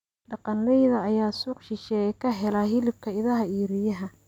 Dhaqanleyda ayaa suuq shisheeye ka hela hilibka idaha iyo riyaha.